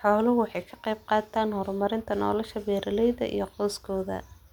Xooluhu waxay ka qaybqaataan horumarinta nolosha beeralayda iyo qoysaskooda.